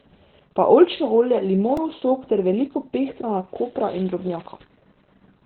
Pa oljčno olje, limonov sok ter veliko pehtrana, kopra in drobnjaka.